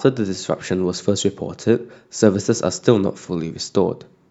the disruption was first reported services are still not fully restored